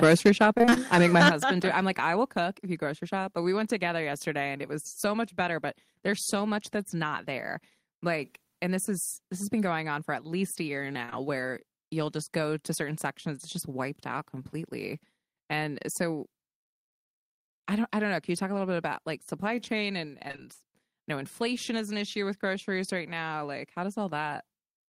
grocery shopping. I make my husband do. I'm like, I will cook if you grocery shop, but we went together yesterday and it was so much better. But there's so much that's not there. Like, and this is this has been going on for at least a year now, where you'll just go to certain sections, it's just wiped out completely. And so, I don't I don't know. Can you talk a little bit about like supply chain and and you know inflation is an issue with groceries right now? Like, how does all that